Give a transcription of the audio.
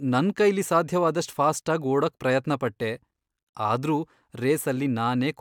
ನನ್ಕೈಲಿ ಸಾಧ್ಯವಾದಷ್ಟ್ ಫಾಸ್ಟಾಗ್ ಓಡೋಕ್ ಪ್ರಯತ್ನಪಟ್ಟೆ, ಆದ್ರೂ ರೇಸಲ್ಲಿ ನಾನೇ